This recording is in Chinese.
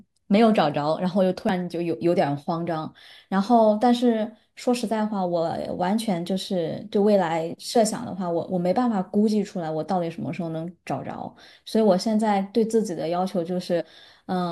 没有找着，然后又突然就有有点儿慌张，然后但是说实在话，我完全就是对未来设想的话，我我没办法估计出来我到底什么时候能找着。所以我现在对自己的要求就是，嗯，